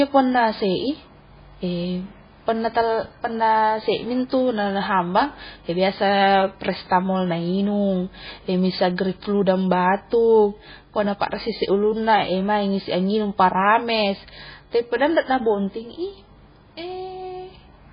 punna se i, punna tala punna se mi intu na nahabang e biasa prestamol nainung, misagrip flu dan batuk, punna parrisi sse ulunna maingi isse anginung parames, tapi punna anre nabontingi i